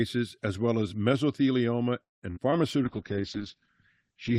cases as well as mesothelioma and pharmaceutical cases. She